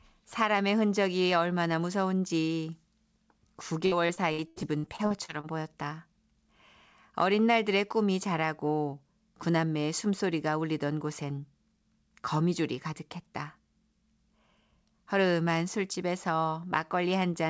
사람의 흔적이 얼마나 무서운지 9개월 사이 집은 폐허처럼 보였다. 어린 날들의 꿈이 자라고 구남매의 숨소리가 울리던 곳엔 거미줄이 가득했다. 허름한 술집에서 막걸리 한 잔